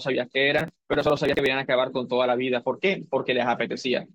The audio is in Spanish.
sabías qué eran, pero solo sabías que venían a acabar con toda la vida. ¿Por qué? Porque les apetecía.